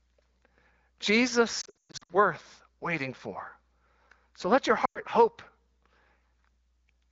Jesus is worth waiting for. So let your heart hope